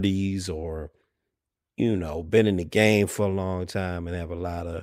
or, you know, been in the game for a long time and have a lot of